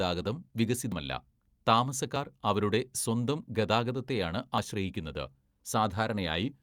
വികസിതമല്ല, താമസക്കാർ അവരുടെ സ്വന്തം ഗതാഗതത്തെയാണ് ആശ്രയിക്കുന്നത്, സാധാരണയായി